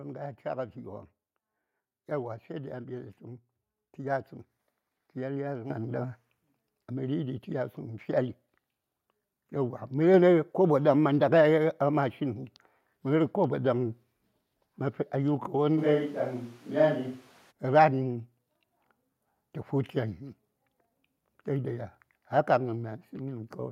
ŋai a cha vi: waŋ yauwa saidai a mbi datəpm tə yasəŋ kə yel yani gənda mə ri: ɗi tə yasəŋ nə fyali yauwa mə yir kobo ɗaŋ ma nda ŋai a marchine həŋ mə yir kobo ɗaŋ ma fi ayuka won ŋai ɗaŋ myani ra:n tə huche həŋ sai dai haka